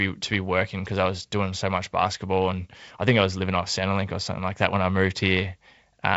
be to be working because I was doing so much basketball, and I think I was living off Centrelink or something like that when I moved here, um,